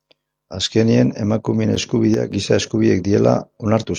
Azkenean emakumeen eskubideak giza eskubideak direla onartu